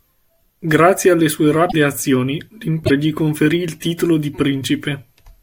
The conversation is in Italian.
Grazie alle sue rapide azioni, l'imperatore gli conferì il titolo di principe.